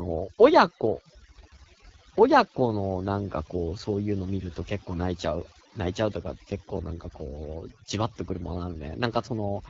の、親子親子のなんかこう、そういうの見ると結構泣いちゃう。泣いちゃうとか結構なんかこう、じわっとくるものあるねなんかその、